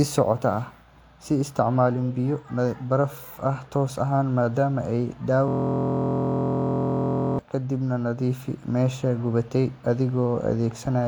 socota. Ha isticmaalin biyo baraf ah toos ah maadaama ay dhaawici Kadib, nadiifi meesha gubatay adigoo adeegsanaya